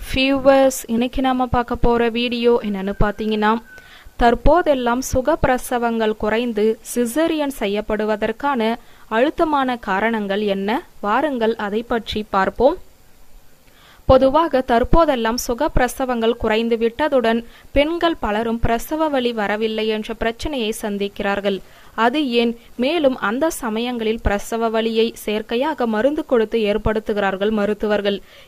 ஃபியூவர்ஸ் இன்றைக்கி நாம் பார்க்க போகிற வீடியோ என்னென்னு பார்த்தீங்கன்னா தற்போதெல்லாம் சுகப்பிரசவங்கள் குறைந்து சிசரியன் செய்யப்படுவதற்கான அழுத்தமான காரணங்கள் என்ன வாருங்கள் அதை பற்றி பார்ப்போம் பொதுவாக தற்போதெல்லாம் சுகப்பிரசவங்கள் குறைந்து விட்டதுடன் பெண்கள் பலரும் பிரசவ வழி வரவில்லை என்ற பிரச்சனையை சந்திக்கிறார்கள் அது ஏன் மேலும் அந்த சமயங்களில் பிரசவ வழியை செயற்கையாக மருந்து கொடுத்து ஏற்படுத்துகிறார்கள் மருத்துவர்கள்